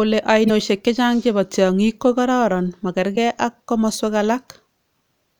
kole ainosiek chechang chebo tiang'ik ko karoron makerge ak komaswek alak